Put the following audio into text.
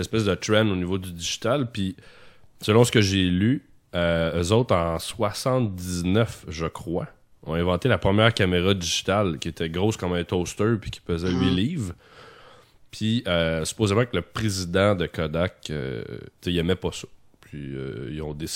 l'espèce de trend au niveau du digital. Puis, selon ce que j'ai lu, eux autres, en 79, je crois, ont inventé la première caméra digitale qui était grosse comme un toaster puis qui pesait 8 mhm. livres. Puis euh, supposément que le président de Kodak, euh, il aimait pas ça. Puis euh, ils ont décidé,